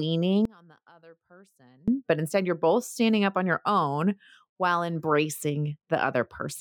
leaning but instead you're both standing up on your own while embracing the other person.